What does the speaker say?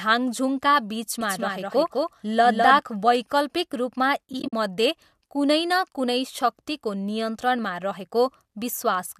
झाङझुङका बिचमा रहेको लद्दाख वैकल्पिक रूपमा यीमध्ये कुनै न कुनै शक्तिको नियन्त्रणमा रहेको विश्वास